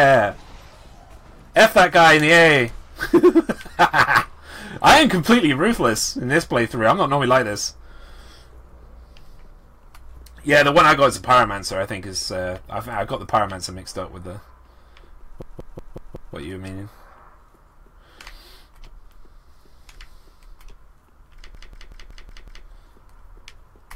F that guy in the A! I am completely ruthless in this playthrough. I'm not normally like this. Yeah, the one I got is a Pyromancer, I think is... Uh, I've, I got the Pyromancer mixed up with the... What you mean?